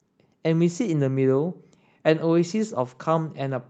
and we sit in the middle an oasis of calm and a